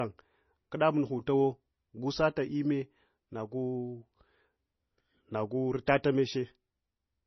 kuɗabu nuhutawo gunsatun imme nagu vutatameche